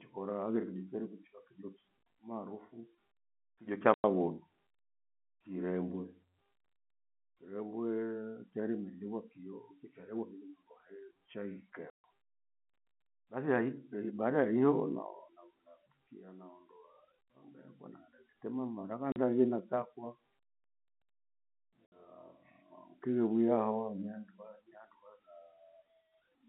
fichikora haghire kijo kyejikukheri kuchi kwakijoki, maarufu kijo kya vaghonu kirebwe. Kirembwe kyarime ilivya kio kikariwa hii mndu hae chai ikerwa bathi hai, beri baada ya hiyo una- una kia naondoa naumbea kwa nare netema mara khandahila thakwa naa kiwewia hawa nihandu vaniandu- vava